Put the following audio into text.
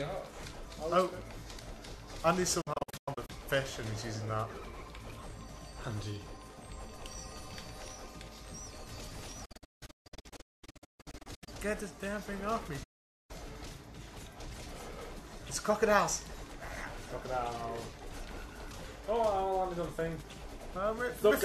god. Oh, Andy somehow found a fish and he's using that. Andy. Get this damn thing off me. It's crocodiles. Crocodile. Oh, I landed on the thing. Um, Look, the